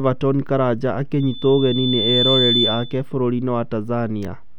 Everton Karanja akĩnyitwo ũgeni nĩ eroreri ake bũrũriinĩ wa Tanzania